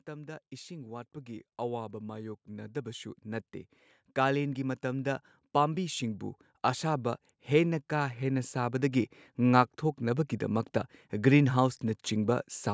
ꯃꯇꯝꯗ ꯏꯁꯤꯡ ꯋꯥꯠꯄꯒꯤ ꯑꯋꯥꯕ ꯃꯥꯏꯌꯣꯛꯅꯗꯕꯁꯨ ꯅꯠꯇꯦ ꯀꯥꯂꯦꯟꯒꯤ ꯃꯇꯝꯗ ꯄꯥꯝꯕꯤꯁꯤꯡꯕꯨ ꯑꯁꯥꯕ ꯍꯦꯟꯅ ꯀꯥ ꯍꯦꯟꯅ ꯁꯥꯕꯗꯒꯤ ꯉꯥꯛꯊꯣꯛꯅꯕꯒꯤꯗꯃꯛꯇ ꯒ꯭ꯔꯤꯟꯍꯥꯎꯁꯅꯆꯤꯡꯕ